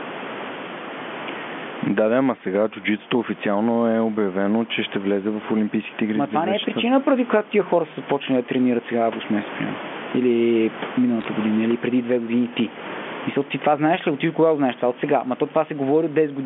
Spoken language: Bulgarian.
Да, да, ама сега джуджитото официално е обявено, че ще влезе в Олимпийските игри. Ма това не е причина, преди която тия хора са започнали да тренират сега август месец, примерно. Или миналата година, или преди две години ти. Мисля, ти това знаеш ли? Отиди кога го знаеш това? От сега. Ма то това се говори от 10